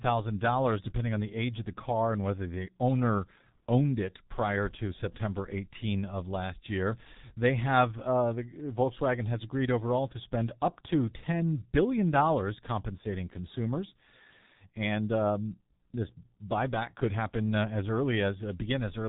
$10,000, depending on the age of the car and whether the owner owned it prior to September 18 of last year. They have uh, the Volkswagen has agreed overall to spend up to 10 billion dollars compensating consumers, and um, this buyback could happen uh, as early as uh, begin as early